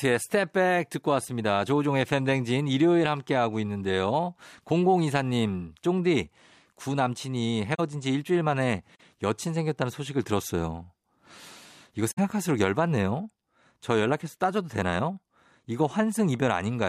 스텝백 듣고 왔습니다. 조우종의 팬댕진 일요일 함께하고 있는데요. 0024님, 쫑디, 구 남친이 헤어진 지 일주일 만에 여친 생겼다는 소식을 들었어요. 이거 생각할수록 열받네요. 저 연락해서 따져도 되나요? 이거 환승 이별 아닌가요?